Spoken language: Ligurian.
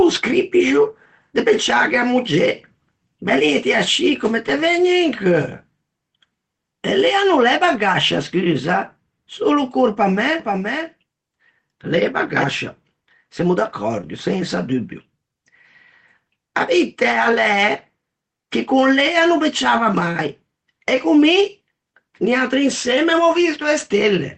o scripixo de becciâghe a moggê! Bellin, ti ascì comme te vëgne in cheu?". "E lê a no l'é bagascia, scusa? Solo corpa mæ?". "Lê bagascia, semmo d'accòrdio, sensa dubio". "A veitæ a l'é che con lê a no becciava mai, e con mi, niatri insemme, emmo visto e stelle".